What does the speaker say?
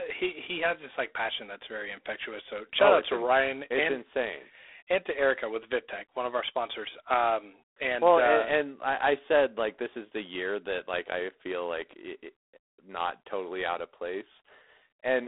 that he he has this like passion that's very infectious. So shout oh, out to ins- Ryan. It's and, insane, and to Erica with VivTech, one of our sponsors. Um, and well, uh, and, and I, I, said like this is the year that like I feel like it, it, not totally out of place, and